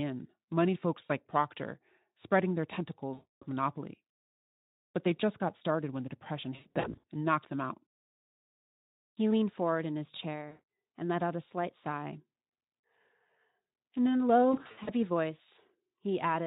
in, moneyed folks like Proctor, spreading their tentacles monopoly. But they just got started when the Depression hit them and knocked them out. He leaned forward in his chair and let out a slight sigh. And in a low, heavy voice, he added